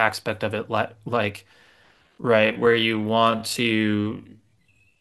aspect of it like like right where you want to